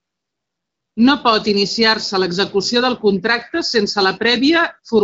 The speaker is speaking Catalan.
No pot iniciar-se l'execució del contracte sense la prèvia